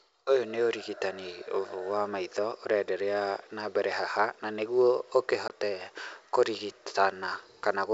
Ũyũ nĩ ũrigitani ũmwe wa maitho ũra endelea haha nanĩguo ũkĩhote kũrigitana kana